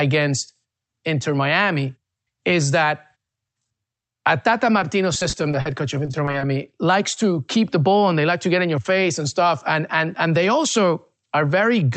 against Inter Miami is that at Tata Martino's system, the head coach of Inter Miami, likes to keep the ball and they like to get in your face and stuff. And and and they also are very